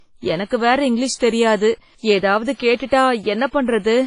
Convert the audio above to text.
எனக்கு வேற இங்கிலீஷ் தெரியாது ஏதாவது கேட்டுட்டா என்ன பண்றது?